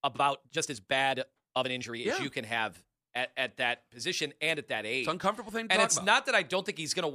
about just as bad of an injury yeah. as you can have at, at, that position and at that age. It's an uncomfortable thing And it's about. not that I don't think he's going to